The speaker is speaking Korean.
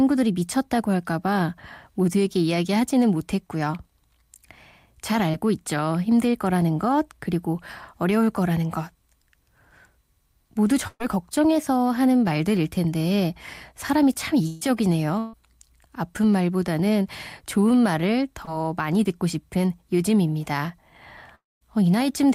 친구들이 미쳤다고 할까봐 모두에게 이야기하지는 못했고요. 잘 알고 있죠. 힘들 거라는 것, 그리고 어려울 거라는 것. 모두 저를 걱정해서 하는 말들일 텐데, 사람이 참 이기적이네요. 아픈 말보다는 좋은 말을 더 많이 듣고 싶은 요즘입니다. 어, 이 나이쯤